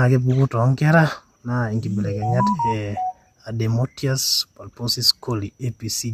na kepuku tonkera na inkibelekenyat e adenomatous polyposis coli (APC)